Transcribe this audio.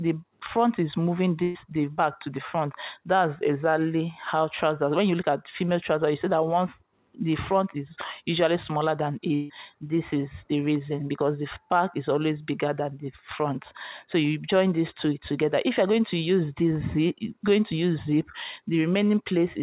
the front is moving this the back to the front that's exactly how trousers when you look at female trousers you see that once the front is usually smaller than it this is the reason because the back is always bigger than the front so you join these two together if you're going to use this zip going to use zip the remaining place